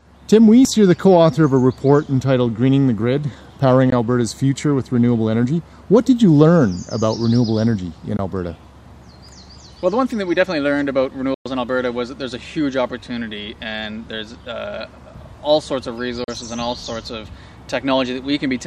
Weis, you're the co-author of a report entitled Greening the Grid, Powering Alberta's Future with Renewable Energy. What did you learn about renewable energy in Alberta? Well, the one thing that we definitely learned about renewables in Alberta was that there's a huge opportunity and there's uh, all sorts of resources and all sorts of technology that we can be